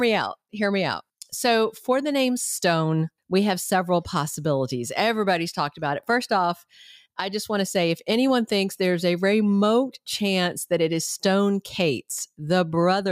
me out. Hear me out. So, for the name Stone, we have several possibilities. Everybody's talked about it. First off, I just want to say if anyone thinks there's a remote chance that it is Stone Cates, the brother